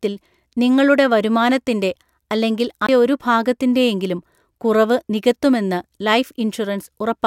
നിങ്ങളുടെ വരുമാനത്തിന്റെ (അല്ലെങ്കിൽ ഒരു ഭാഗത്തിന്റെയെങ്കിലും) കുറവ് നികത്തുമെന്ന് ലൈഫ് ഇൻഷുറൻസ്